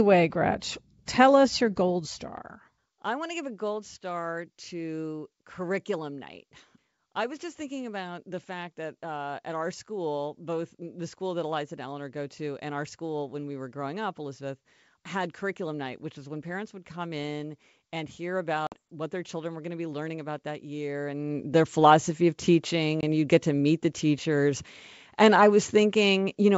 gretch tell us your gold star i want to give a gold star to curriculum night I was just thinking about the fact that uh, at our school, both the school that Eliza and Eleanor go to and our school when we were growing up, Elizabeth, had curriculum night, which is when parents would come in and hear about what their children were going to be learning about that year and their philosophy of teaching, and you'd get to meet the teachers. And I was thinking, you know,